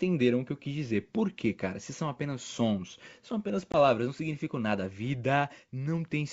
entenderam o que eu quis dizer. Por quê, cara? Se são apenas sons, são apenas palavras, não significam nada. A vida não tem